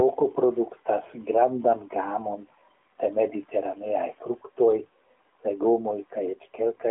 Maroko produktas grandan gamon de mediteraneaj fruktoj, legomoj kaj eĉ kelkaj